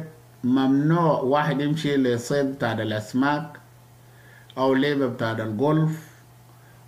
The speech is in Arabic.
ممنوع واحد يمشي لصيد بتاع الأسماك أو لعبة بتاع الجولف